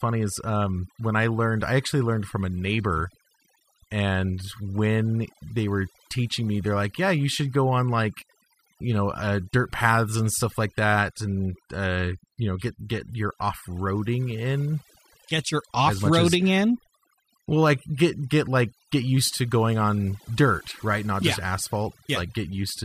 funny is um when I learned, I actually learned from a neighbor, and when they were teaching me, they're like, yeah, you should go on like you know uh, dirt paths and stuff like that, and uh, you know get get your off roading in. Get your off roading in. Well, like get get like get used to going on dirt, right? Not just yeah. asphalt. Yeah. Like get used to